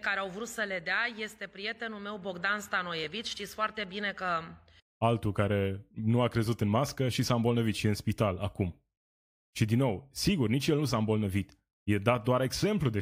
care au vrut să le dea este prietenul meu Bogdan Stanoievic. Știți foarte bine că... Altul care nu a crezut în mască și s-a îmbolnăvit și e în spital acum. Și din nou, sigur, nici el nu s-a îmbolnăvit. E dat doar exemplu de